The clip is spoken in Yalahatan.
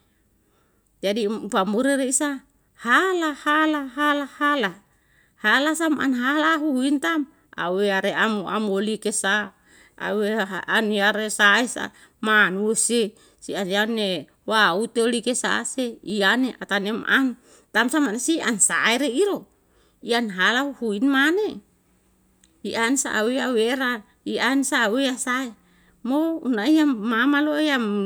jadi pamuri risa hala hala hala, hala sa um an hala huhimtam awe are amu amu uli kesa awe an yare sa esa ma nusi si ahyane wauto like sa ase i an atame an tamsa mansi an sae iro i an hala upuin mane i an sahawiya wera i an sahawiya sae mo unaiyam mama loyam